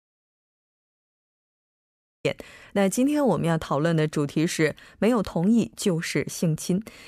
点。那今天我们要讨论的主题是：没有同意就是性侵。